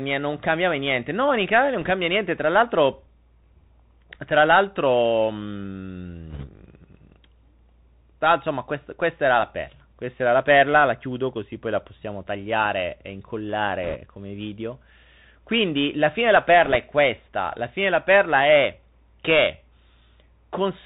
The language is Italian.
niente. Non cambia mai niente. No, in Italia non cambia niente. Tra l'altro. Tra l'altro. Mh, mm, ah, insomma, quest, questa era la perla. Questa era la perla. La chiudo così poi la possiamo tagliare e incollare come video. Quindi la fine della perla è questa. La fine della perla è che